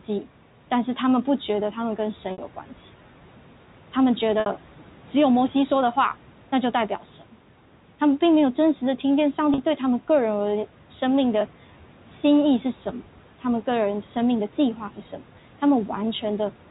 祭，但是他们不觉得他们跟神有关系，他们觉得只有摩西说的话，那就代表神。他们并没有真实的听见上帝对他们个人而生命的心意是什么，他们个人生命的计划是什么，他们完全的。